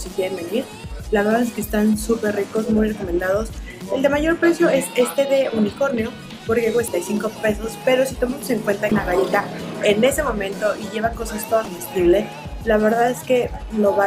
si quieren venir. La verdad es que están súper ricos, muy recomendados. El de mayor precio es este de unicornio, porque cuesta 75 pesos, pero si tomamos en cuenta la galleta en ese momento y lleva cosas todo comestible, la verdad es que lo